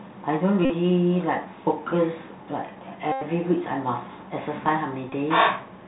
I don't really like focus like every week I must exercise how many days